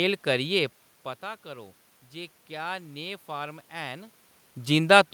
मेल करियै पता करो जे क्या नेहे फार्म हैन जिंʼदा